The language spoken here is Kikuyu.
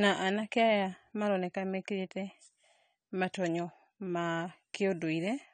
na anake aya maroneka mekĩrĩte matonyo ma kĩundũire